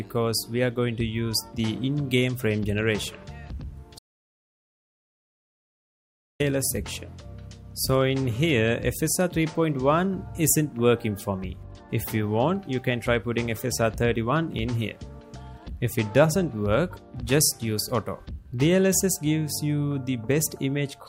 because we are going to use the in-game frame generation. upscaler section. So in here, FSR 3.1 isn't working for me. If you want, you can try putting FSR31 in here. If it doesn't work, just use auto. DLSS gives you the best image